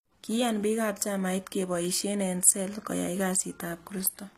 Kiyan biik ab chamait keboisie eng sel koyay kasit ab kristo